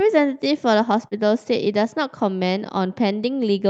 representative for the hospital said it does not comment on pending legal